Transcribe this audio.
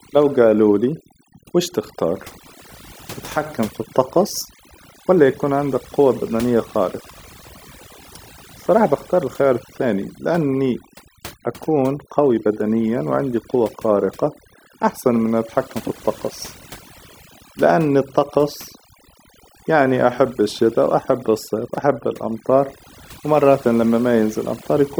لو قالوا لي وش تختار، تتحكم في الطقس ولا يكون عندك قوة بدنية خارقة؟ الصراحة باختار الخيار الثاني، لأني أكون قوي بدنيا وعندي قوة خارقة أحسن من إني أتحكم في الطقس، لأن الطقس يعني أحب الشتا، وأحب الصيف، وأحب الأمطار، ومرات لما ما ينزل الأمطار يكون